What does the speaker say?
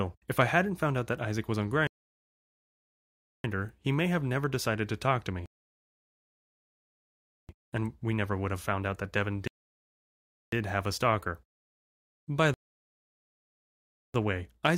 if I hadn't found out that Isaac was on Grindr, he may have never decided to talk to me, and we never would have found out that Devin did have a stalker. By the way,